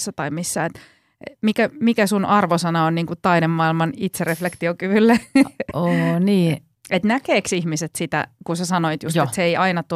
tai missä. Että mikä, mikä sun arvosana on niin kuin taidemaailman itsereflektiokyvylle? Oo, niin. Et näkeekö ihmiset sitä, kun sä sanoit just, että se ei aina